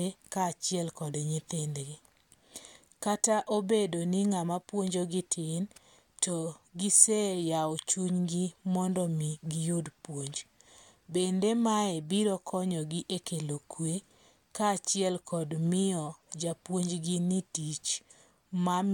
kachiel kod nyithndgi. Kata obedo ni ng'ama puonjo gi tin, to gise yawo chunygi mondo mi giyud puonj. Bende mae biro konyogi e kelo kwe ka achiel kod miyo japuonj gi ni tich ma